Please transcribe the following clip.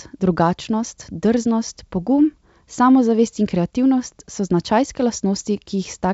drugačnost, drznost, pogum, samozavest in kreativnost so značajske lastnosti, ki jih s